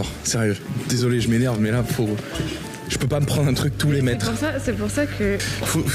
sérieux. Désolé, je m'énerve, mais là, faut... Je peux pas me prendre un truc tous les mètres. C'est pour, ça, que... Faut,